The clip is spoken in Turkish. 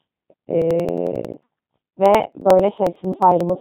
E, ve böyle şey sınıf ayrımı